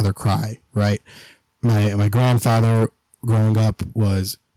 cry. Right, my my grandfather growing up was